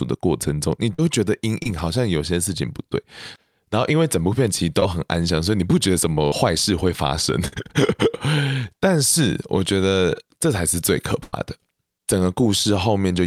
的过程中，你就觉得隐隐好像有些事情不对。然后因为整部片其实都很安详，所以你不觉得什么坏事会发生。但是我觉得这才是最可怕的。整个故事后面就